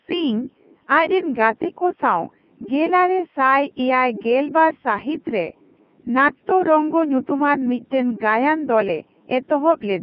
ᱥᱤᱝ, ᱟᱡᱨᱮᱱ ᱜᱟᱛᱮ ᱠᱚ ᱥᱟᱶ ᱜᱮᱞᱟᱨᱮ ᱥᱟᱭ ᱮᱭᱟᱭ ᱜᱮᱞ ᱵᱟᱨ ᱥᱟᱹᱦᱤᱛ ᱨᱮ 'ᱱᱟᱴᱴᱚ ᱨᱚᱝᱜᱚ' ᱧᱩᱛᱩᱢᱟᱱ ᱢᱤᱫᱴᱟᱝ ᱜᱟᱭᱟᱱ ᱫᱚᱞᱮ ᱮᱛᱚᱦᱚᱵ ᱞᱮᱫᱟ